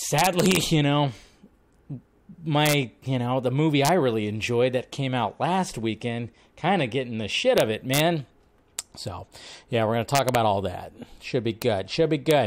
Sadly, you know, my, you know, the movie I really enjoyed that came out last weekend, kind of getting the shit of it, man. So, yeah, we're going to talk about all that. Should be good. Should be good.